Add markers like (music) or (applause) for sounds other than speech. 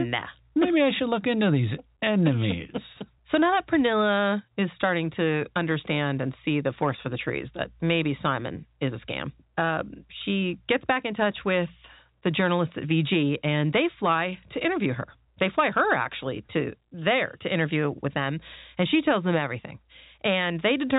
nah. Maybe I should look into these enemies. (laughs) so now that Pernilla is starting to understand and see the forest for the trees, that maybe Simon is a scam, um, she gets back in touch with the journalists at VG and they fly to interview her they fly her actually to there to interview with them and she tells them everything and they